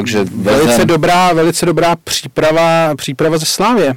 takže vezem. velice dobrá, velice dobrá příprava, příprava ze Slávě